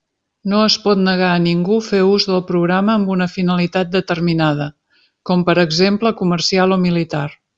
No es pot negar a ningú fer ús del programa amb una finalitat determinada, com per exemple comercial o militar.